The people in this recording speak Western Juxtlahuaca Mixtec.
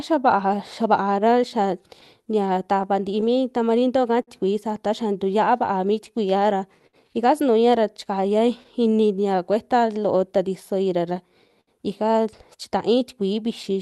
taxa vaa, xia vaara xaa ya tavaa ntii mi tamarindo'ka tikui sata xia kuxia va'a mi tukuiya ra, ika sunuia ra chikauiya ini ya cubeta loo tatisoi'ra ra ikaa chitai tikui vxi